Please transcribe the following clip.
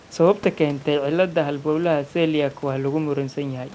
Sababta keenta cilladda halbowlaha celiac waa lagu muransan yahay.